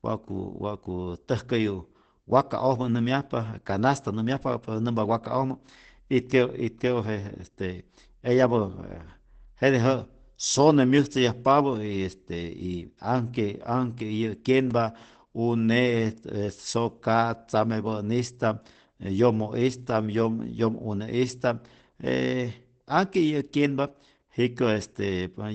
wa'ku wa'ku täjkäyu waka'ojmä nämyajpa je canasta nämyajpa pero äj nämpa waka'ojmä, itke'u itke'u je je este eyapä je jetä jä'ä sone myäjtzäyajpapä y este y anhke anhke iyä' kyenpa une', e soka', tzamepä'nista'p, e yomo'ista'p, yom yom'une'ista'p e anhke iyä' kyenpa jikä este por ejemplo